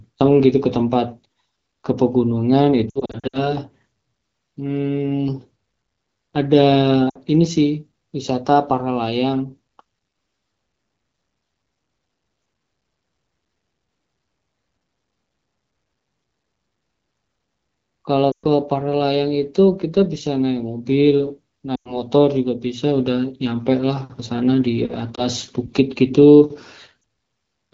datang gitu ke tempat. ke pegunungan itu ada hmm, ada ini sih wisata para layang. Kalau ke para layang itu kita bisa naik mobil, naik motor juga bisa, udah nyampe lah ke sana di atas bukit gitu.